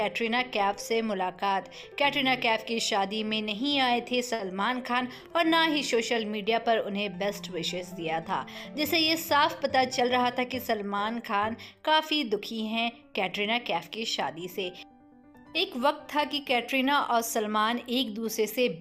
कैटरीना कैफ से मुलाकात कैटरीना कैफ की शादी में नहीं आए थे सलमान खान और ना ही सोशल मीडिया पर उन्हें बेस्ट विशेष दिया था जिसे ये साफ पता चल रहा था कि सलमान खान काफ़ी दुखी हैं कैटरीना कैफ की शादी से एक वक्त था कि कैटरीना और सलमान एक दूसरे से